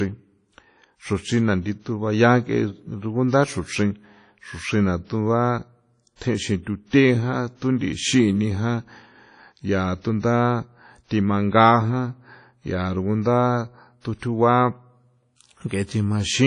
xruchrin na ndithu ba'ya ng'e rugunda xruchrin xruxrina tuba thjexi thuthe jan, tundi xini jan ya tunda thimanga jan, ya ruganda thu thugua ng'e thimaxi